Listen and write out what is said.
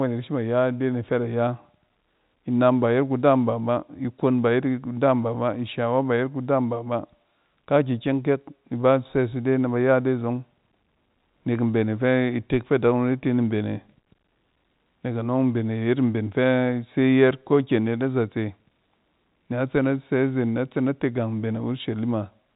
fɛ anet shim a da ya, ide ne fɛ ada ya. Inam ba iyet kudaam b aba, ikon ba yet kudaam b aba, ishawa ba yet kudaam b aba. kaakikyɛng kyak iba sɛs ide na bay a ide a zɔng nek mbene fɛe-itek fɛ adakunom di te ni mbene. Nek anɔng, mbene yet mben fɛ ise yɛt ko kyɛ anet nazatse na tsɛ na sɛ izen na tsɛ anet tsɛ